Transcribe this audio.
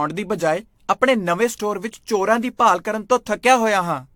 ਦੀ ਬਜਾਏ ਆਪਣੇ ਨਵੇਂ ਸਟੋਰ ਵਿੱਚ ਚੋਰਾਂ ਦੀ ਭਾਲ ਕਰਨ ਤੋਂ ਥੱਕਿਆ ਹੋਇਆ ਹਾਂ।